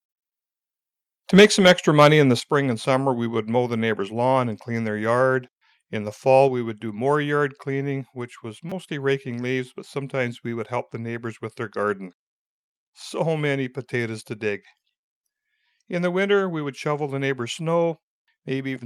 To make some extra money in the spring and summer, we would mow the neighbor's lawn and clean their yard. In the fall, we would do more yard cleaning, which was mostly raking leaves, but sometimes we would help the neighbors with their garden. So many potatoes to dig. In the winter, we would shovel the neighbor's snow, maybe even